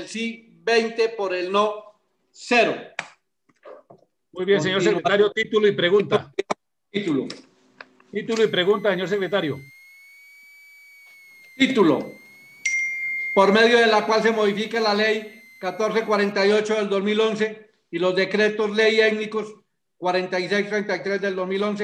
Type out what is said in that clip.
el sí, 20, por el no, 0. Muy bien, señor secretario, título y pregunta. Título. Título y pregunta, señor secretario. Título. Por medio de la cual se modifica la ley 1448 del 2011 y los decretos ley étnicos 4633 del 2011,